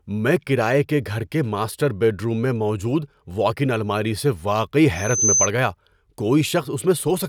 میں کرایہ کے گھر کے ماسٹر بیڈروم میں موجود واک اِن الماری سے واقعی حیرت میں پڑ گیا، کوئی شخص اس میں سو